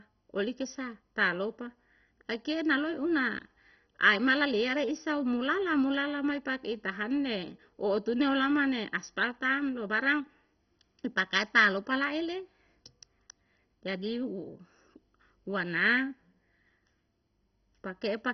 talopa akenaloi una ae mala yeyare isao mula mula mae pake itahanne o utune lamane aspaltan barang pakae talopa lae le'e jadi wana pake